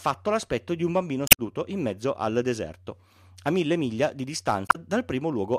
affatto l'aspetto di un bambino sperduto in mezzo al deserto, a mille miglia di distanza dal primo luogo